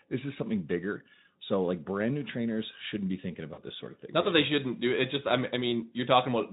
this is something bigger. So like brand new trainers shouldn't be thinking about this sort of thing. Not that they shouldn't do it. It's just I mean, I mean you're talking about